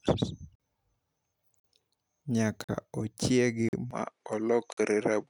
nyaka ochiegi ma olokre rabuor.